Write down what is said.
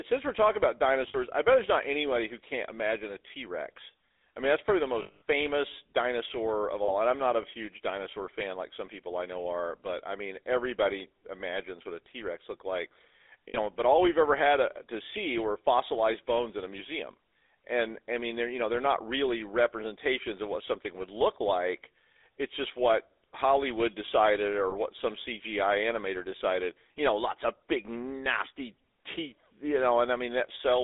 since we're talking about dinosaurs, I bet there's not anybody who can't imagine a T Rex. I mean, that's probably the most famous dinosaur of all. And I'm not a huge dinosaur fan like some people I know are, but I mean, everybody imagines what a T Rex looked like, know, but all we've ever had uh, to see were fossilized bones in a museum. And I mean, they're, you know, they're not really representations of what something would look like. It's just what Hollywood decided or what some CGI animator decided, you know, lots of big, nasty you know, and I mean, that sells